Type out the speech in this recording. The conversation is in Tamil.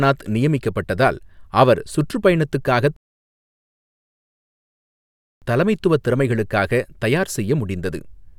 விஸ்வநாத் நியமிக்கப்பட்டதால் அவர் சுற்றுப்பயணத்துக்காகத் தலைமைத்துவ திறமைகளுக்காக தயார் செய்ய முடிந்தது.